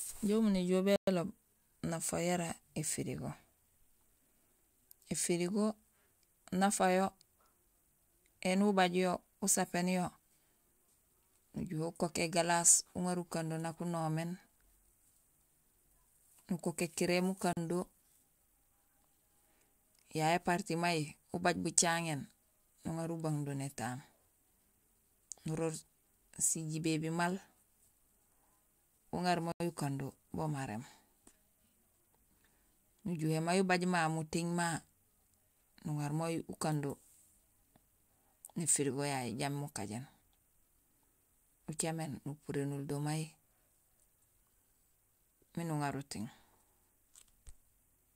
Injé umu néjool béloom nafa yara éfirigo. Ēfirigo nafa yo, éni ubaaj yo, usapéén yo: nujuhé ukook égalas uŋaar ukando miin nak unoméén, nukook ékiréén ukando; yayu éparti may ubaaj bucaŋéén nuŋaar ubang do nétaam, nuroor sijibebi maal uŋaar ukando bu maréém. Nujuhé may ubaaj muting ma nuŋa may ukando; néfirigo jambi mukajéén, ucaméén nupurénul do may miin uŋaar uting